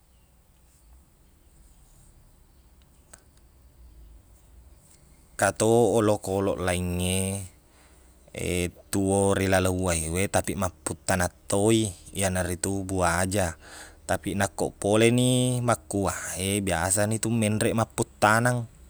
engka to olokkoloq laing e tuo ri laleng waewe tapi mapputtanaq to i iyana ritu buaja tapi nakko poleni makkuwae biasani tu menreq mapputtaneng